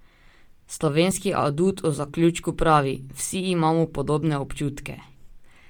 Slovenski adut o zaključku pravi: "Vsi imamo podobne občutke.